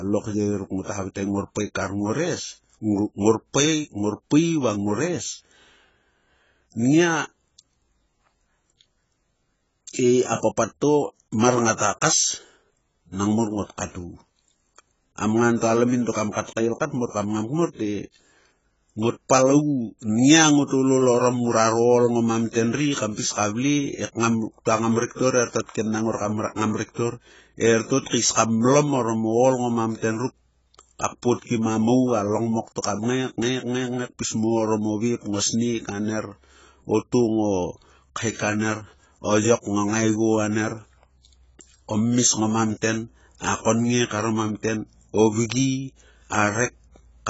lokyei ruk ngota havae te ngor paei va ngorees. nngia e apapat to. mor ngata kas nang mor ngot katvu?A mngan to alomin dok kam kat kael kat mor kam ngam kmor te. ngot pal ogu. Nngia ngot olol orom ngruaro ool ngo mamten ri kam pis ka vle e ktua ngam rektor etieto kennang ngor kam ngam rektor. erito tkais kam mlam:orom o ool ngo mamten ruk. ka kpot kim a mou. along mek to kam ngae kngae kngae kngae kpis mo orom o veep ngo sneek aner. o too ngo khek aner. o yok ngo ngaego aner. o mmis ngo mamten. a vgi. a rek